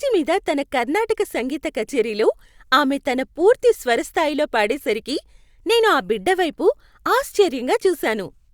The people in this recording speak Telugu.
మీద తన కర్ణాటక సంగీత కచేరిలో ఆమె తన పూర్తి స్వర స్థాయిలో పాడేసరికి నేను ఆ బిడ్డవైపు ఆశ్చర్యంగా చూశాను.